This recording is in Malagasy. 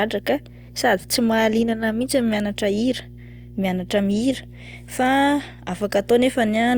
kadradraka sady tsy mahaliana anah mihintsy ny mianatra hira, mianatra mihira fa afaka atao nefany ah